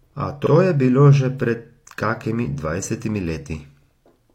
A to je bilo že pred kakimi dvajsetimi leti.